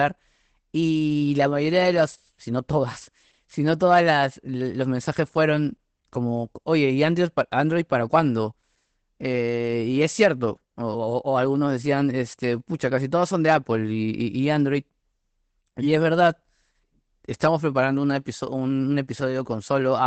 Y la mayoría de las, si no todas, si no todas las, los mensajes fueron como, oye, ¿y Android, para cuándo? Eh, y es cierto, o, algunos decían, este, pucha, casi todos son de Apple y, Android. Y es verdad, estamos preparando un, episodio, episodio con solo